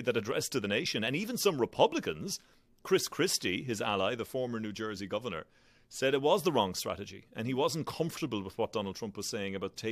that address to the nation. And even some Republicans, Chris Christie, his ally, the former New Jersey governor, said it was the wrong strategy. And he wasn't comfortable with what Donald Trump was saying about